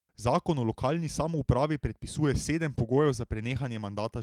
Zakon o lokalni samoupravi predpisuje sedem pogojev za prenehanje mandata